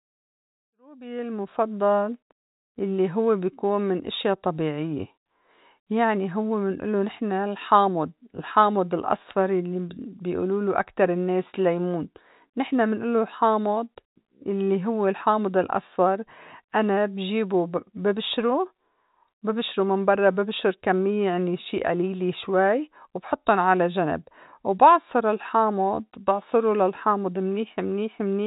مشروبي المُفضّل الّي هوّ بي كون من إشيا طبيعيّة. يعني هوّ منئلّو نحن الحامُض الحامُض الأصفر يلّي ب- بي أولوله أكتر النّاس اللّيمون نحن منئلّو حامُض الّي هوّ الحامُض الأصفر. أنا بجيبو ب- ببشره ببشره من برّا ببشُر كميّة يعني شي قليل شوي وبحطُّن على جنب، وبعصُر الحامض بعصرو للحامُض منيح منيح منيح،